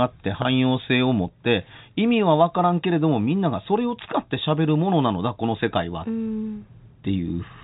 って汎用性を持って、うん、意味はわからんけれども、みんながそれを使って喋るものなのだ、この世界は。うん、っていうふ